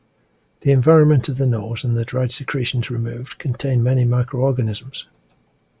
The environment of the nose and the dried secretions removed contain many microorganisms.